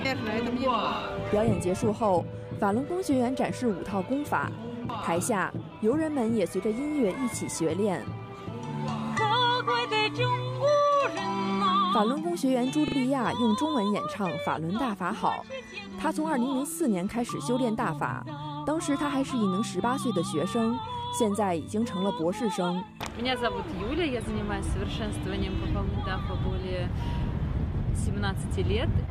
表演结束后。法轮功学员展示五套功法，台下游人们也随着音乐一起学练。法轮功学员朱莉亚用中文演唱《法轮大法好》。她从2004年开始修炼大法，当时她还是一名18岁的学生，现在已经成了博士生。